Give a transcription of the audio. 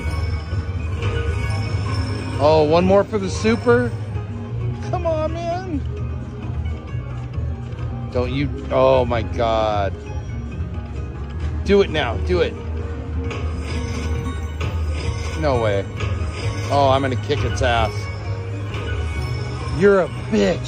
Oh, one more for the super. Don't you, oh my God. Do it now, do it. No way. Oh, I'm gonna kick its ass. You're a bitch.